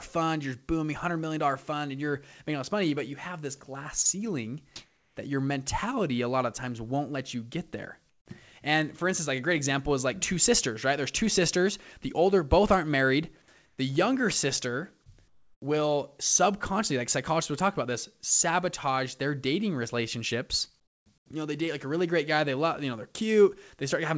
fund, you're booming, $100 million fund, and you're making all this money, but you have this glass ceiling that your mentality a lot of times won't let you get there. And for instance, like a great example is like two sisters, right? There's two sisters. The older, both aren't married. The younger sister will subconsciously, like psychologists will talk about this, sabotage their dating relationships. You know, they date like a really great guy. They love, you know, they're cute. They start having